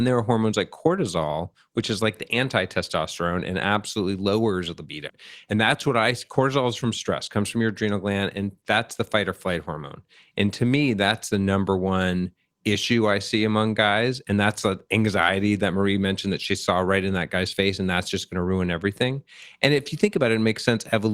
there are hormones like cortisol, which is like the anti testosterone and absolutely lowers libido. And that's what I cortisol is from stress, comes from your adrenal gland, and that's the fight or flight hormone. And to me, that's the number one issue I see among guys. And that's the anxiety that Marie mentioned that she saw right in that guy's face. And that's just going to ruin everything. And if you think about it, it makes sense